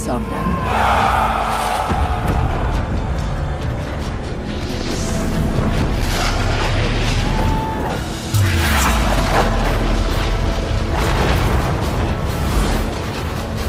asunder.